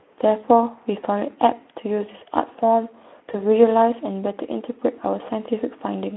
therefore we found IT apt to use this art form to visualise and better interpret our scientific findings